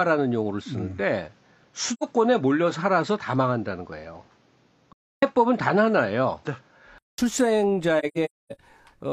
용어를 쓰는데. 음. 수도권에 몰려 살아서 다 망한다는 거예요. 해법은 단 하나예요. 네. 출생자에게